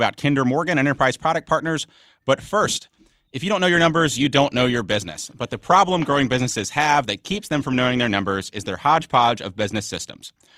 about Kinder Morgan Enterprise Product Partners. But first, if you don't know your numbers, you don't know your business. But the problem growing businesses have that keeps them from knowing their numbers is their hodgepodge of business systems.